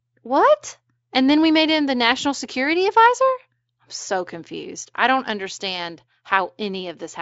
what? And then we made him the national security advisor. I'm so confused. I don't understand how any of this